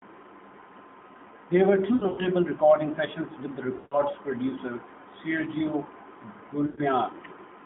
There were two notable recording sessions with the record's producer, Sergio Galoyan.